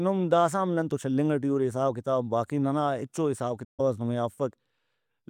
نم داسہ ہم ننتو چلینگ ٹی اُرے حساب کتاب باقی ننا ہچو حساب کتابس نمے آ افک